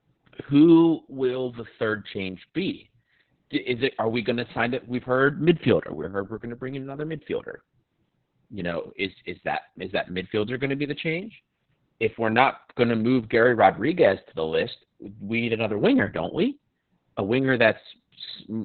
who will the third change be? is it are we going to sign it? we've heard midfielder we heard we're going to bring in another midfielder you know is is that is that midfielder going to be the change if we're not going to move garry rodrigues to the list we need another winger don't we a winger that's